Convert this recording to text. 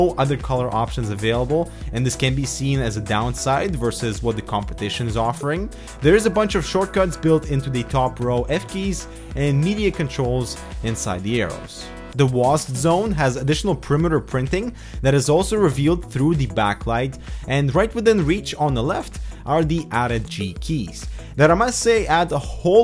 other color options available and this can be seen as a downside versus what the competition is offering. There is a bunch of shortcuts built into the top row F keys and media controls inside the arrows. The WASD zone has additional perimeter printing that is also revealed through the backlight and right within reach on the left are the added G keys that I must say adds a whole